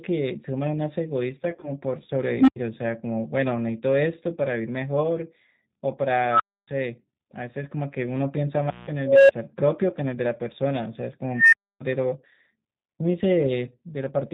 que el ser humano nace egoísta como por sobrevivir, o sea, como, bueno, necesito esto para vivir mejor o para, sé, a veces como que uno piensa en el bienestar propio que en el de la persona, o sea, es como de lo Me hice de lo